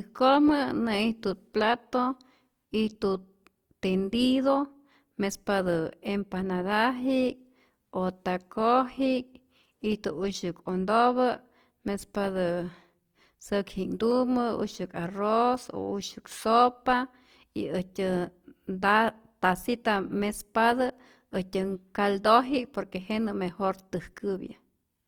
ntäjkojmä nä'ijtu't plato, ijtu tendido, mespatä empanadaji'k o takoji'k, ijtu usyäk ondopä mespatä säkji'knhtumä, usyäk arroz o usyäk sopa, y äjtyä nta tasita mespatä este caldoji'k por que jenä mejor täjkäpya.